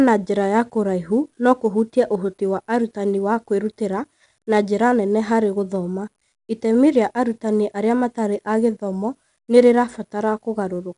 na njĩra ya kũraihu no kũhutie ũhoti wa arutani wa kwĩrutĩra na njĩra nene harĩ gũthoma, itemi rĩa arutani arĩa matarĩ a gĩthomo nĩ rĩrabatara kũgarũrũka.